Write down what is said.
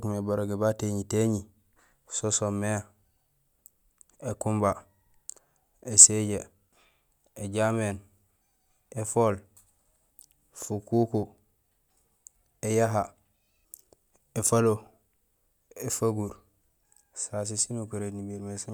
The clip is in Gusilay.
mé barogé ba téñi téñi so soomé: ékumba, éséjee, éjaméén éfool fukuku éyahé éfalo éfaguur sasé sinukuréén nimiir mé sanja